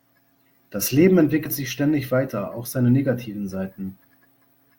Das Leben entwickelt sich ständig weiter auch seine negativen Seiten.